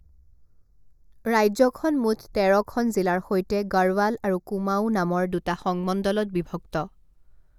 ৰাজ্যখন মুঠ তেৰ খন জিলাৰ সৈতে গড়ৱাল আৰু কুমাঊঁ নামৰ দুটা সংমণ্ডলত বিভক্ত।